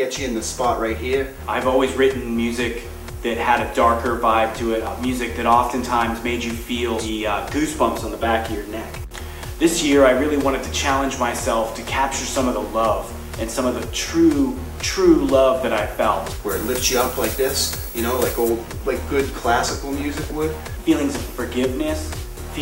gets you in the spot right here. I've always written music that had a darker vibe to it, uh, music that oftentimes made you feel the uh, goosebumps on the back of your neck. This year I really wanted to challenge myself to capture some of the love and some of the true, true love that I felt. Where it lifts you up like this, you know, like old, like good classical music would. Feelings of forgiveness,